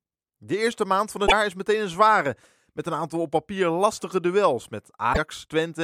De eerste maand van het jaar is meteen een zware, met een aantal op papier lastige duels met Ajax, Twente